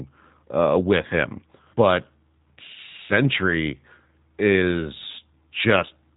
uh, with him. But Sentry is just